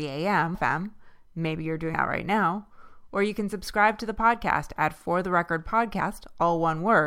a.m. bff.fm. Maybe you're doing that right now, or you can subscribe to the podcast at For the Record Podcast, all one word,